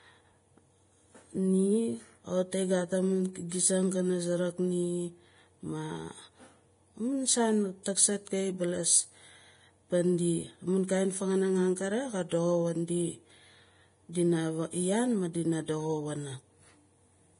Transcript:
ni kawit amun gizang kana suruk ni mah amun saan taksart kaiyi baalas paan di amun kain fanganing angkere ka doxo waan di dina yaan ma dina doxo waana.